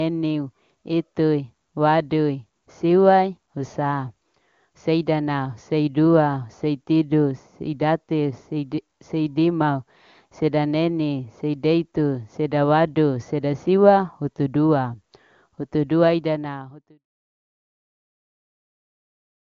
neniu, itui, wadiu, siuwai, husa. Seidana, seidua, seitidu, seidate seidima, sedanneni, seiditu, sedawadu, sedasiwa, hutu dua, hutu dua idana, hutu dua idua, hutu dua itidu, hutu dua